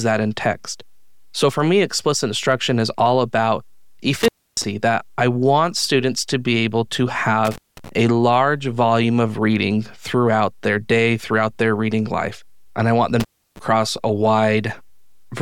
that in text. So for me, explicit instruction is all about efficiency, that I want students to be able to have a large volume of reading throughout their day, throughout their reading life. And I want them across a wide